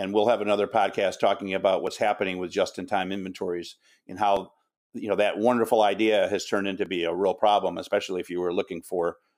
And we'll have another podcast talking about what's happening with just in time inventories and how you know that wonderful idea has turned into be a real problem, especially if you were looking for